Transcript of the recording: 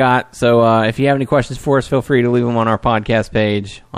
got. So uh, if you have any questions for us, feel free to leave them on our podcast page